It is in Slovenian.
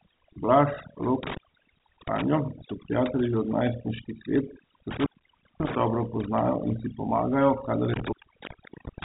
Blaž, Rok, Franjo so prijatelji že od najstniških let, dobro poznajo in si pomagajo, kadar